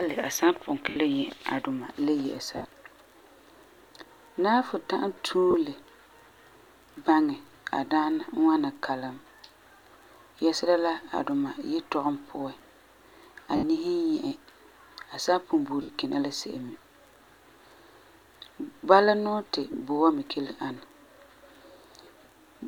la a san pugum ka le nyɛ a duma le yɛ'ɛsa. Naafɔ ta'am tuule baŋɛ a daana ŋwana kalam, yɛsera la a duma yetɔgum puan, a niho n nyɛ e a san pugum bure kina la se'em me. Bala nuu ti bua me kelum ana.